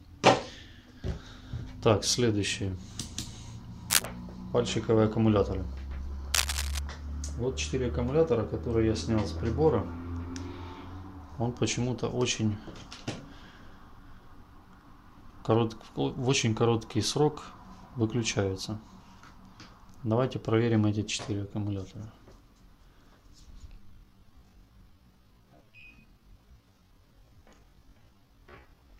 Так, следующие. Пальчиковые аккумуляторы. Вот четыре аккумулятора, которые я снял с прибора. Он почему-то очень корот, в очень короткий срок выключается. Давайте проверим эти четыре аккумулятора.